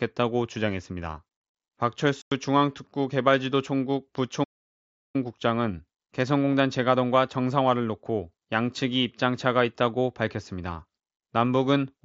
반복했다고 주장했습니다. 박철수 중앙특구개발지도 총국 부총국장은 개성공단 재가동과 정상화를 놓고 양측이 입장차가 있다고 밝혔습니다. 남북은